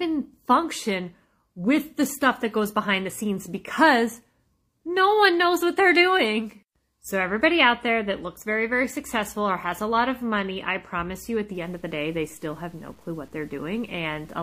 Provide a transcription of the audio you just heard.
function with the stuff that goes behind the scenes because no one knows what they're doing. So, everybody out there that looks very, very successful or has a lot of money, I promise you at the end of the day, they still have no clue what they're doing. And a